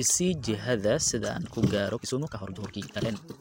i sii jihada sida aan ku gaaro kisumu ka hor duhurkii tareen